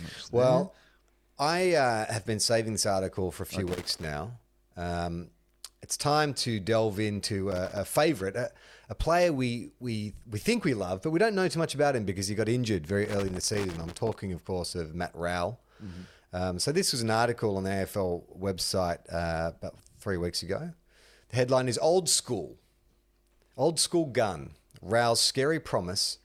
much. There. Well, I uh, have been saving this article for a few okay. weeks now. Um, it's time to delve into a, a favorite, a, a, player we, we, we think we love, but we don't know too much about him because he got injured very early in the season. I'm talking, of course, of Matt Rowell. Mm-hmm. Um, so this was an article on the AFL website uh, about three weeks ago. The headline is Old School. Old School Gun, Rowell's Scary Promise,